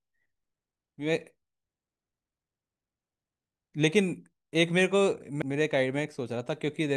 लेकिन एक मेरे को मैं मेरे एक आइडिया में एक सोच रहा था क्योंकि